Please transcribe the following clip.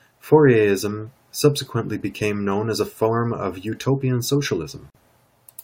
Fourierism subsequently became known as a form of utopian socialism.